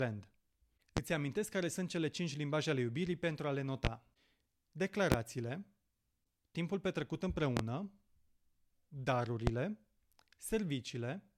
brand. Îți amintesc care sunt cele cinci limbaje ale iubirii pentru a le nota. Declarațiile, timpul petrecut împreună, darurile, serviciile